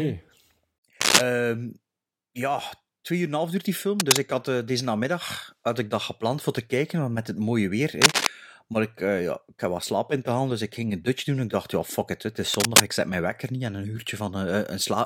Ehm, ja, twee uur en een half duurt die film. Dus ik had eh, deze namiddag had ik dat gepland voor te kijken, met het mooie weer. Hè. Maar ik, uh, ja, ik heb wat slaap in te halen dus ik ging een dutje doen. Ik dacht, ja, fuck it, het is zondag, ik zet mijn wekker niet. En een uurtje van een, eh, een sla...